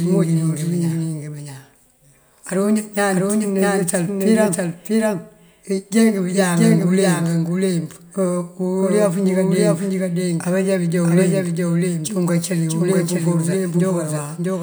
Umooj jooţ lingi lingik bañaan, aronjá ñaan kací nayësal píraŋ. Bunjeenk bunjá ank ngëleemp, ulef njí kande ink abunjá bujá uleemp cíwun kacëli ajá bëkël uleemp uforësa. Anjá